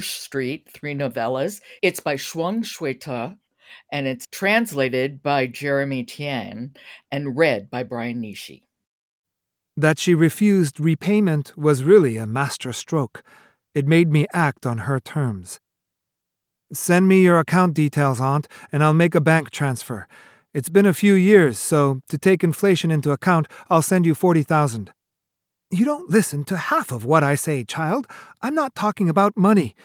Street, three novellas. It's by Shuang Xuetao, and it's translated by Jeremy Tiang and read by Brian Nishii. That she refused repayment was really a master stroke. It made me act on her terms. Send me your account details, Aunt, and I'll make a bank transfer. It's been a few years, so to take inflation into account, I'll send you 40,000. You don't listen to half of what I say, child. I'm not talking about money.